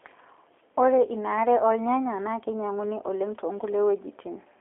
Ore inaare oo rnyanya naa keinyiang'uni oleng tookulie wuejitin.